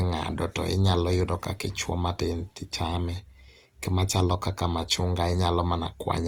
kiseng'ado tinyalo yudo kakichuoyo matin tichame .Kama chalo kaka machunga inyalo mana kwanya